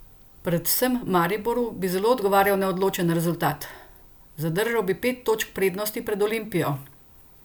Predvsem Mariboru bi zelo odgovarjal neodločen rezultat: "Zadržal bi pet točk prednosti pred Olimpijo.